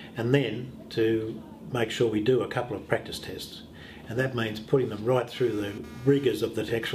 and then to make sure we do a couple of practice tests and that means putting them right through the rigours of the actual